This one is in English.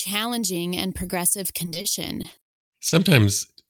challenging and progressive condition. Sometimes